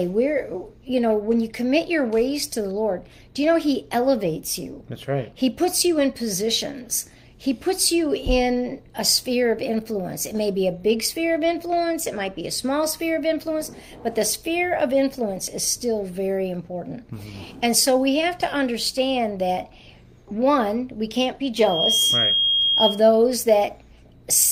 Where you know, when you commit your ways to the Lord, do you know he elevates you? That's right. He puts you in positions he puts you in a sphere of influence. It may be a big sphere of influence, it might be a small sphere of influence, but the sphere of influence is still very important. Mm-hmm. And so we have to understand that one, we can't be jealous right. of those that